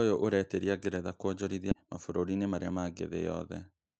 ũyũ ũretĩria ngeretha kwonjorithia mabũrũri-inĩ maria mangĩ thĩ yothe